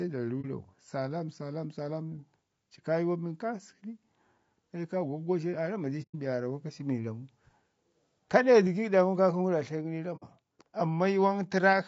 dlamu gurau saalam, saalam, saalam, ci kaa yuwan bi nən kaa zagi, kai ka agogo cin aa rama di be mi warra lokaci mi dlamu. Kaɗe dəgigəɗa ngum kaa kəmu aa tlayin gəri rama, amman yuwan tərrak